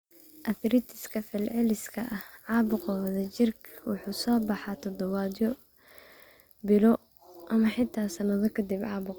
Arthritis-ka fal-celiska ah, caabuqa wadajirku wuxuu soo baxaa toddobaadyo, bilo ama xitaa sannado ka dib caabuqa.